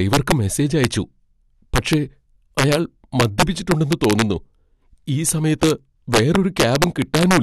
ഡ്രൈവർക്ക് മെസേജ് അയച്ചു, പക്ഷേ അയാൾ മദ്യപിച്ചിട്ടുണ്ടെന്ന് തോന്നുന്നു, ഈ സമയത്ത് വേറൊരു ക്യാബും കിട്ടാനുല്ല